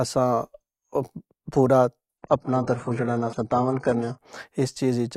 اسساں پورا اننے نال تعاون کرنیاں۔ اس چیز وچ